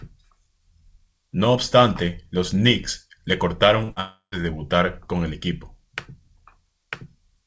No obstante, los Knicks le cortaron de debutar con el equipo.